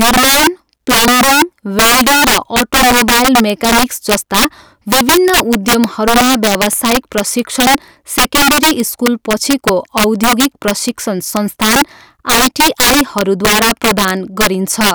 निर्माण, plumbing, welding र automobile mechanics जस्ता विभिन्न उद्यमहरूमा व्यावसायिक प्रशिक्षण सेकेन्डरी स्कुलपछिको औद्योगिक प्रशिक्षण संस्थान, आइटिआईहरूद्वारा प्रदान गरिन्छ।